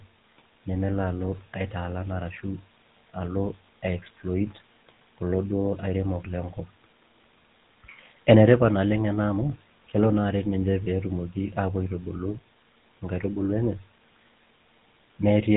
neme enalo aitaalan arashu alo ai exploit kulo duo airemok lenkop. Enetipat naleng' ena amu kelo naa aret ninche pee etumoki aapuo aitubulu nkaitubulu enye metii